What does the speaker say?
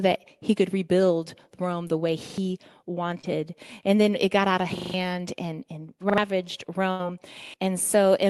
that he could rebuild Rome the way he wanted. And then it got out of hand and, and ravaged Rome. And so